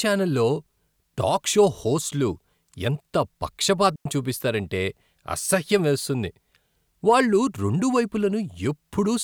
ఛానెల్లో talk show హోస్ట్లు ఎంత పక్షపాతం చూపిస్తారంటే అసహ్యం వేస్తుంది. వాళ్ళు రెండువైపులను ఎప్పుడూ